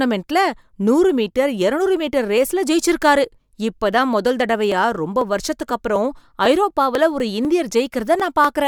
டோர்னமென்ட்ல நூறு மீட்டர், இருநூறு மீட்டர் ரேஸ்ல ஜெயிச்சிருக்காரு. இப்ப தான் முதல் தடவையா ரொம்ப வருஷத்துக்கு அப்புறம் ஐரோப்பாவுல ஒரு இந்தியார் ஜெயிக்கிறத நான் பார்க்கிறேன்.